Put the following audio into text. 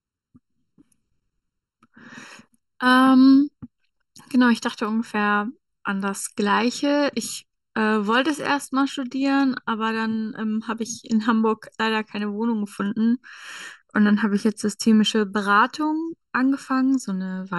Ähm, genau, ich dachte ungefähr an das Gleiche. Ich äh, wollte es erst mal studieren, aber dann ähm, habe ich in Hamburg leider keine Wohnung gefunden. Und dann habe ich jetzt systemische Beratung angefangen, so eine